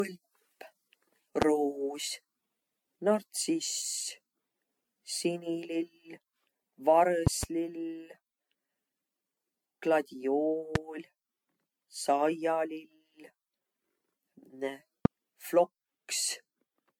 Tulp, ruus, nartsiss, sinilill, varõslill, gladiool, saialill, floks,